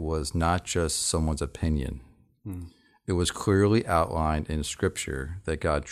was not just someone's opinion. Hmm. It was clearly outlined in Scripture that God